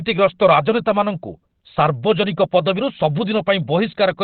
ଦୁର୍ନୀତିଗ୍ରସ୍ତ ରାଜନେତାମାନଙ୍କୁ ସାର୍ବଜନୀକ ପଦବୀରୁ ସବୁଦିନପାଇଁ ବହିଷ୍କାର